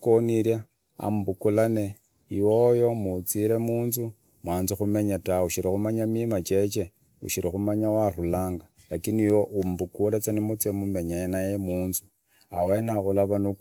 ira ing mombugulane, muzie munzu mujagi komenya dove, ushiri kumanya imima jije, ushiri kumenya warulanga lakini iwe umbuguli zaa nimuzia komanya naye munzu, au ahene yaho urara